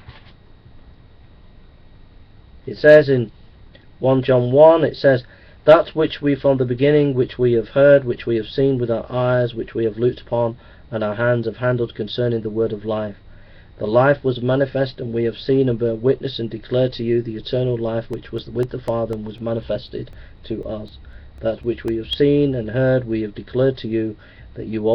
It says in 1 John 1, it says, That which we from the beginning, which we have heard, which we have seen with our eyes, which we have looked upon, and our hands have handled concerning the word of life. The life was manifest, and we have seen and bear witness and declare to you the eternal life which was with the Father and was manifested to us. That which we have seen and heard we have declared to you, that you